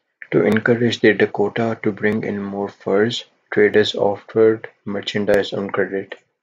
To encourage the Dakota to bring in more furs, traders offered merchandise on credit.